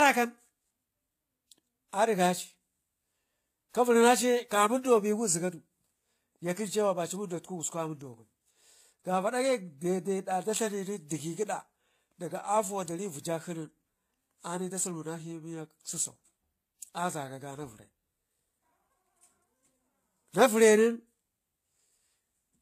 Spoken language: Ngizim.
adigaci kavərrinaci ye ka munduwa ben wumzigadu, yakən cewa baci wunduwatku a munduwa ba i gafa dagai dede ɗaa da dlani nen digəgədadaga afuwa dari vijakshin nen anii da sermunakshi i'miyək sususau azaga ga na vərrai a vərre nen